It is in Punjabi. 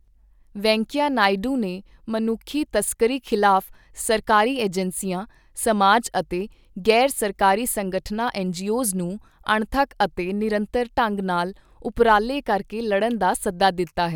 ਵੈਂਕਈਆ ਨਾਇਡੂ ਨੇ ਮਨੁੱਖੀ ਤਸਕਰੀ ਖ਼ਿਲਾਫ਼ ਸਰਕਾਰੀ ਏਜੰਸੀਆਂ, ਸਮਾਜ ਅਤੇ ਗ਼ੈਰ ਸਰਕਾਰੀ ਸੰਗਠਨਾਂ ਐੱਨਜੀਓਜ਼ ਨੂੰ ਅਣਥੱਕ ਅਤੇ ਨਿਰੰਤਰ ਢੰਗ ਨਾਲ ਉਪਰਾਲੇ ਕਰਕੇ ਲੜਨ ਦਾ ਸੱਦਾ ਦਿੱਤਾ